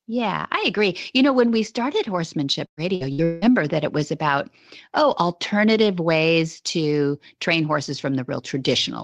Yeah, I agree. You know, when we started Horsemanship Radio, you remember that it was about, oh, alternative ways to train horses from the real traditional